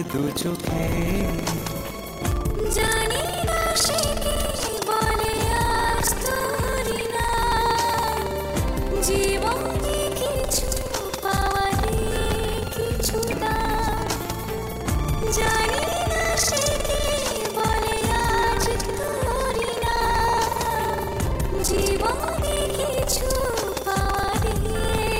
দু চোখে জানি না সে কি জীবনে কিছু